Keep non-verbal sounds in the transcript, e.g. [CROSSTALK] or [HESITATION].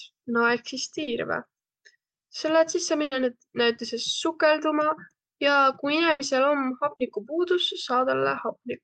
na eksistiirväq. Selle et sis saa minnäq [HESITATION] näütüses sukõlduma ja kui inemisel om hapnikupuudus, saa tälle hapnikku